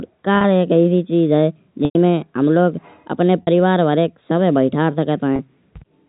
कार एक ऐसी चीज है। जेमे हम लोग अपने परिवार भराये का सभाये बैठार सकत है।